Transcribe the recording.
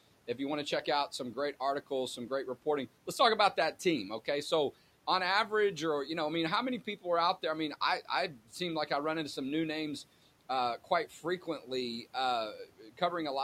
If you want to check out some great articles, some great reporting, let's talk about that team, okay? So, on average, or, you know, I mean, how many people are out there? I mean, I, I seem like I run into some new names uh, quite frequently, uh, covering a lot